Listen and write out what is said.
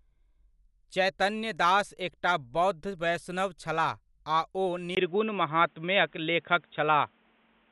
चैतन्य दास एकटा बौद्ध वैष्णव छलाह आ ओ निर्गुण महात्म्यक लेखक छलाह।